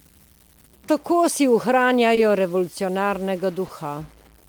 Tako si ohranjajo revolucionarnega duha.